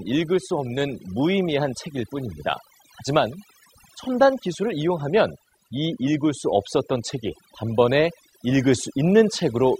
읽을 수 없는 무의미한 책일 뿐입니다. 하지만 첨단 기술을 이용하면 이 읽을 수 없었던 책이 단번에 읽을 수 있는 책으로